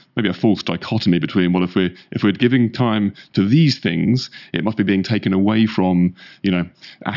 maybe a false dichotomy between well, if we're if we're giving time to these things, it must be being taken away from you know